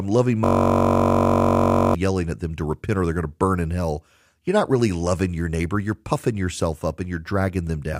I'm loving my yelling at them to repent or they're going to burn in hell. You're not really loving your neighbor. You're puffing yourself up and you're dragging them down.